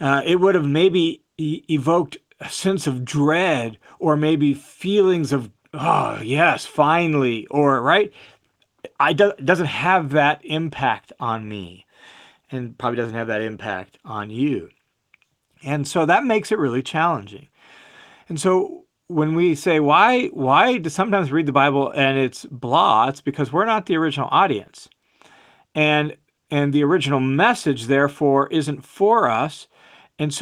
uh, it would have maybe evoked a sense of dread or maybe feelings of, oh, yes, finally, or right? I doesn't have that impact on me and probably doesn't have that impact on you. And so that makes it really challenging. And so when we say why why do sometimes read the Bible and it's blah, it's because we're not the original audience. And and the original message therefore isn't for us. And